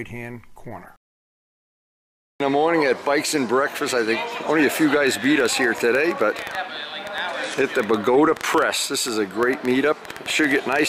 right-hand corner. In the morning at Bikes and Breakfast, I think only a few guys beat us here today, but at the Bogota Press, this is a great meetup. Should get nice